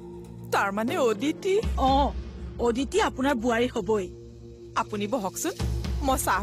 তাৰমানে অদিতি অঁ অদিতি আপোনাৰ বোৱাৰী হ'বই আপুনি বহকচোন মই চাহ